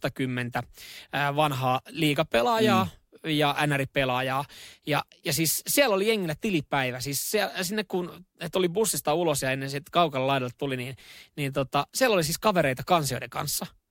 kymmentä vanhaa liikapelaajaa, mm ja NR-pelaajaa. Ja, ja siis siellä oli jengillä tilipäivä. Siis siellä, sinne kun et oli bussista ulos ja ennen sitten kaukalla laidalla tuli, niin, niin tota, siellä oli siis kavereita kansioiden kanssa